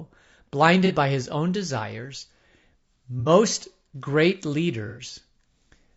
blinded by his own desires. Most great leaders